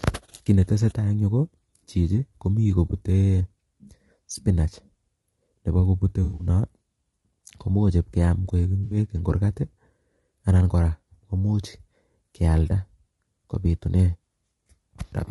Kiit netesetai en yu ko chichi komii kobute spinach kobokobute kouno komokechop keyam koik ngwek en kurgat anan kora komuch keyaldai kobitunen